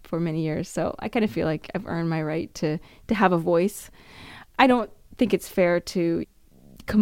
for many years so i kind of feel like i've earned my right to to have a voice i don't think it's fair to